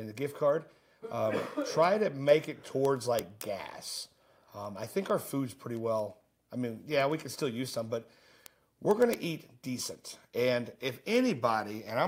and the gift card, um, try to make it towards like gas. Um, I think our food's pretty well. I mean, yeah, we could still use some, but we're going to eat decent. And if anybody, and I'm